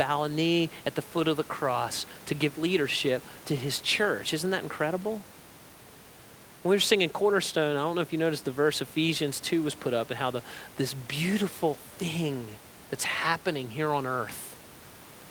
bow a knee at the foot of the cross to give leadership to his church. Isn't that incredible? When we were singing Cornerstone, I don't know if you noticed the verse Ephesians 2 was put up and how the, this beautiful thing that's happening here on earth,